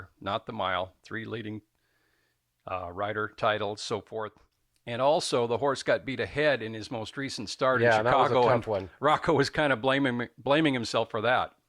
not the mile, three leading uh, rider titles, so forth. And also, the horse got beat ahead in his most recent start yeah, in Chicago. That was a tough one. Rocco was kind of blaming blaming himself for that.